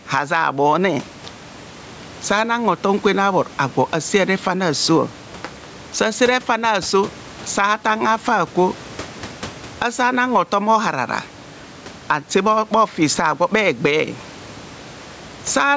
aja bhone sana hotom kwene sabhor agwo ase refane aso, sase refane aso satan hafa akwo, sa nan hotom ohavara ase bhifici agwo bha egbe sana